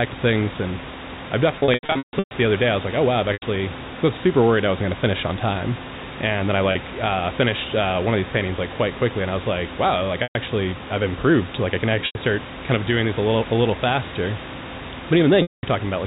to things and I've definitely I found myself the other day I was like oh wow I've actually because I was super worried I was going to finish on time and then I like uh, finished uh, one of these paintings like quite quickly and I was like wow like actually I've improved like I can actually start kind of doing these a little a little faster but even then talking about like